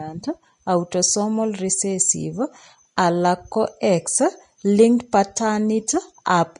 autosomal recessive, alako X linked patternit ab